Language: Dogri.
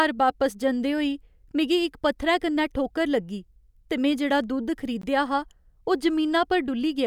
घर बापस जंदे होई मिगी इक पत्थरै कन्नै ठोकर लग्गी ते में जेह्ड़ा दुद्ध खरीदेआ हा ओह् जमीना पर डु'ल्ली